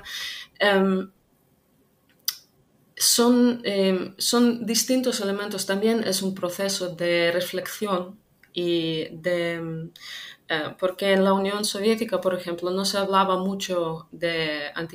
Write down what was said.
Em, son, em, son distintos elementos, también es un proceso de reflexión y de eh, porque en la Unión Soviética, por ejemplo, no se hablaba mucho de